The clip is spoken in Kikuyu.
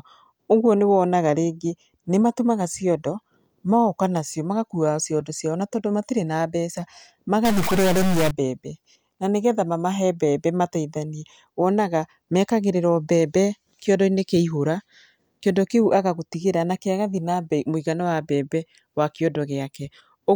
Ũguo nĩ wonaga rĩngĩ nĩ matuga ciondo magoka nacio, magakuaga cindo ciao tondũ matirĩ na mbeca, magathiĩ kũrĩ arĩmi a mbembe na nĩ getha mamahe mbembe mateithanie, wonaga mekagĩrĩrwo mbembe kĩondo-inĩ kĩaihũra, kĩondo kĩu agagũtigĩra nake agathiĩ na mũigana wa mbembe wa kĩondo gĩake.